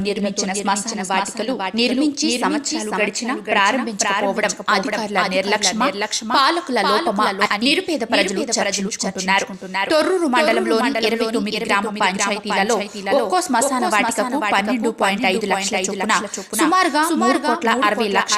నిధులతో నిర్మించిన శ్మశాన వాటికలు నిర్మించి సంవత్సరాలు గడిచినా ప్రారంభించకపోవడం అధికారుల నిర్లక్ష్యమా పాలకుల లోపమా నిరుపేద ప్రజలు చర్చించుకుంటున్నారు తొర్రూరు మండలంలోని ఇరవై తొమ్మిది గ్రామ పంచాయతీలలో ఒక్కో శ్మశాన వాటికకు పన్నెండు పాయింట్ ఐదు లక్షల చొప్పున సుమారుగా మూడు కోట్ల అరవై లక్షల